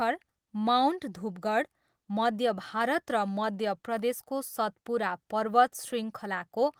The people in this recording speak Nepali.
माउन्ट धुपगढ, मध्य भारत र मध्य प्रदेशको सतपुरा पर्वत श्रृङ्खलाको